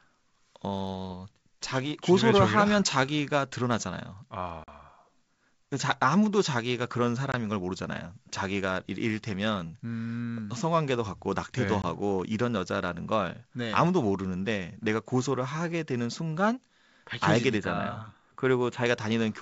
어 자기 고소를 하면 자기가 드러나잖아요. 아. 자, 아무도 자기가 그런 사람인 걸 모르잖아요. 자기가 이를테면 음. 어, 성관계도 갖고 낙태도 네. 하고 이런 여자라는 걸 네. 아무도 모르는데 내가 고소를 하게 되는 순간 밝혀지니까. 알게 되잖아요. 그리고 자기가 다니는